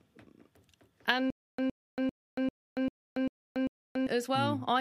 and as well, mm. I